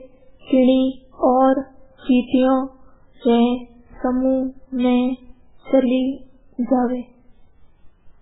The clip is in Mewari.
हा।